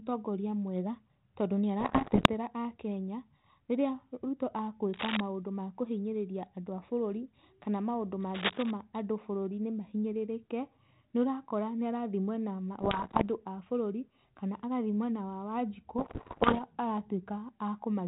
mũtongoria mwega, nĩ aratetera akenya. Rĩrĩa Ruto agĩka maũndũ ma kũhinyĩrĩria andũ a bũrũri kana maũndũ mangĩtuma andũ bũrũriinĩ mahinyĩrĩrĩke, nĩ ũrakora nĩ arathiĩ mwena wa andũ a bũrũri kana agathiĩ mwena wa wanjikũ ũrĩa aratuĩka